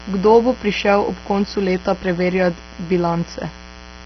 Kdo bo prišel ob koncu leta preverjat bilance?